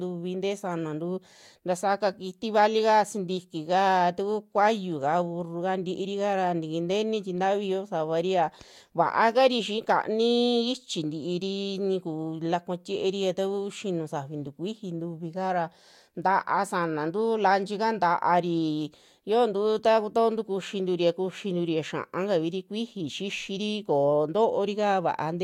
ntuvi te'e sanantu tasaaka kiti valika, sintikika taku kuayuka, urruka tiirika ra tikii nteni tii ntavi yo'o sabaria vaakari xii kani ichi ti'iri nuku lakua tieeri a taku xinu safi tukuiji tavika ra ta'a kanantu, lanchika ta'ari yontu ta kutontu kuxinturi a kuxinturi a xiakaviri kuiji xixiri ko'ontorika va'a